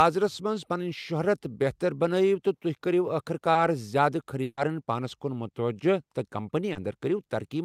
بازرَس منٛز پنٕنۍ شۄہرَت بہتر بنٲیِو تہِ تُہۍ کٔرِو ٲخٕرکار زیادٕ خٔریٖدارن پانَس کُن متوجہ تہٕ کمپنی انٛدر کٔرِو ترقی